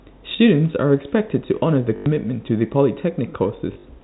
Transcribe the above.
students are expected to honour the commitment to the polytechnic courses